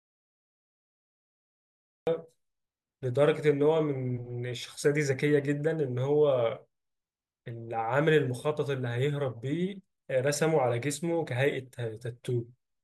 هي- وكده لدرجة إن هو من الشخصية دي ذكية جدا إن هو اللي عامل المخطط اللي هيهرب بيه آه، رسمه على جسمه كهيئة تاتو